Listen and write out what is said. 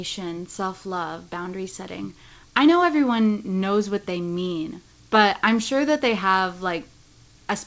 self love, boundary setting, I know everyone knows what they mean, but I'm sure that they have like a